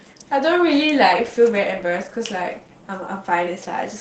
I don't really like feel very embarrassed cause like I'm I'm fine and such